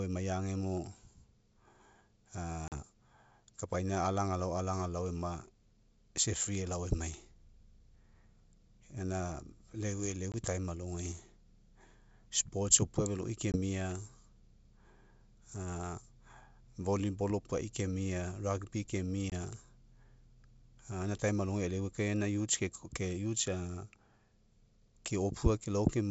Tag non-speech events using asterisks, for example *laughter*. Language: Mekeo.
emai agemo *hesitation* kapaina alagalao alagalao isa e'free elao emai. Gaina leu e'eleuai time alogai sports opuai kemia *hesitation* volleyball opuai kemia rugby kemia gaina time alogai e'eleuai ke gaina youths ke *unintelligible* youths keopua kelao